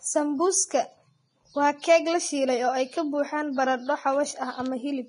Samuuska waa keeg la shiilay oo ay ka buuxaan baradho xawaash ah ama hilib.